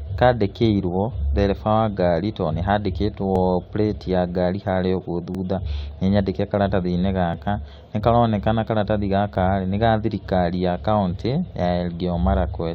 kandĩkĩirwo ndereba wa ngari tondũ nĩ handĩkĩtwo plate ya ngari harĩa ũguo thutha, nĩ nyandĩke karatathi-inĩ gaka, nĩ karonekana karatathi gaka rĩ, nĩ ga thirikari ya kaũntĩ ya Elgeyo Marakwet,